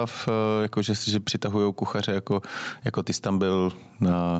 v, eh, jako, že, že přitahují kuchaře, jako, jako ty jsi tam byl na